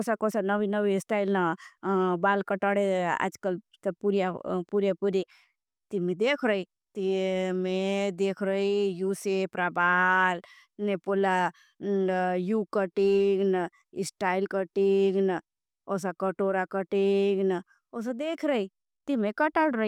मैं पूछ रहा